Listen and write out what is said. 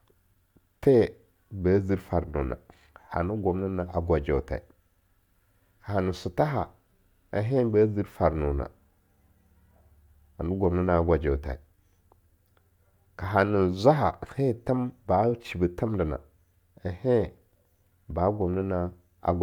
the ba zir tarnona hani gumnina a gwajeo the ka hane suthaha en hen ba zir farnon ani gumnena a gwajeothe, ka hane zwaha en them ba shebeh themdena, en hen ba gumnina a